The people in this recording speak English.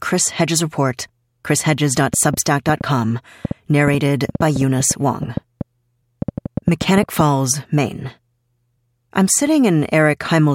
Chris Hedges Report, chrishedges.substack.com, narrated by Eunice Wong. Mechanic Falls, Maine. I'm sitting in Eric Heimel's